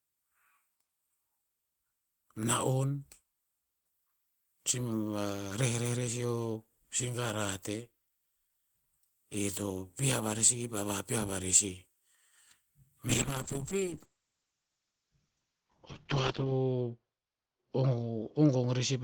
na'on, rehreh rer sih o sigar hat. Ir to vih a varer sih kipa vapeo a varer sih. Meh vapeo pet, o toa to, ong- o gong rer si